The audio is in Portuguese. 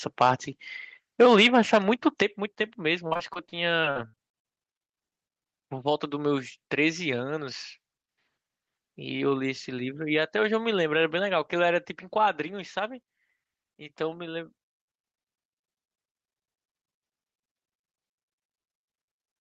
parte. Eu li, mas faz muito tempo, muito tempo mesmo. Eu acho que eu tinha por volta dos meus 13 anos e eu li esse livro e até hoje eu me lembro, era bem legal, porque ele era tipo em quadrinhos, sabe? Então me lembro